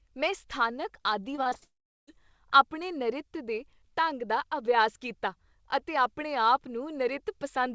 ਮੈਂ ਸਥਾਨਕ ਆਦਿ ਵਾਸੀਆਂ ਆਪਣੇ ਨਰਿਤ ਦੇ ਢੰਗ ਦਾ ਅਭਿਆਸ ਕੀਤਾ ਅਤੇ ਆਪਣੇ ਆਪ ਨੂੰ ਨਰਿਤ ਪਸੰਦ